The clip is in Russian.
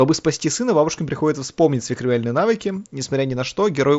спасти сына, бабушкам приходится вспомнить свои криминальные навыки. Несмотря ни на что, герою